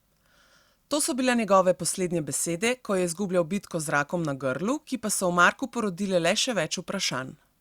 To so bile njegove poslednje besede, ko je izgubljal bitko z rakom na grlu, ki pa so v Marku porodile le še več vprašanj.